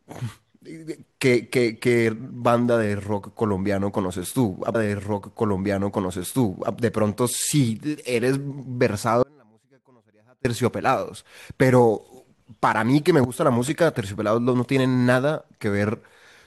¿Qué, qué, qué banda de rock colombiano conoces tú? Ah, De pronto, si eres versado Terciopelados. Pero para mí, que me gusta la música, Terciopelados no no tiene nada que ver